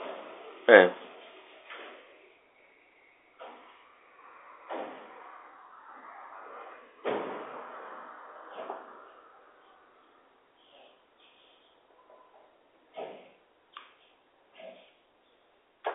É.